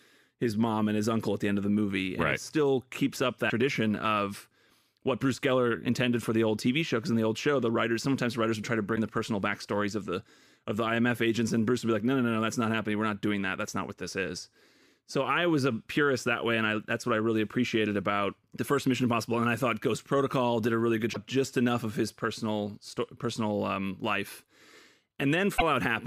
his mom and his uncle at the end of the movie, and right. it still keeps up that tradition of what Bruce Geller intended for the old TV show. Because in the old show, the writers sometimes the writers would try to bring in the personal backstories of the of the IMF agents, and Bruce would be like, "No, no, no, no, that's not happening. We're not doing that. That's not what this is." So I was a purist that way, and I, that's what I really appreciated about the first Mission Impossible. And I thought Ghost Protocol did a really good job, just enough of his personal sto- personal um, life. And then Fallout